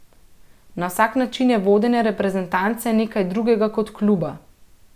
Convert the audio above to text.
Na vsak način je vodenje reprezentance nekaj drugega kot kluba.